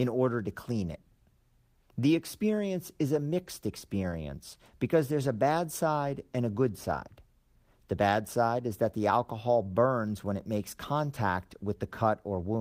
in order to clean it. The experience is a mixed experience because there's a bad side and a good side. The bad side is that the alcohol burns when it makes contact with the cut or